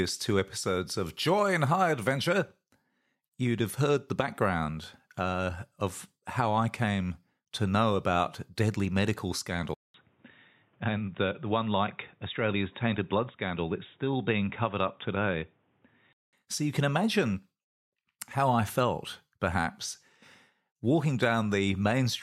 two episodes of Join High Adventure, you'd have heard the background uh, of how I came to know about deadly medical scandals. And uh, the one like Australia's tainted blood scandal that's still being covered up today. So you can imagine how I felt, perhaps, walking down the main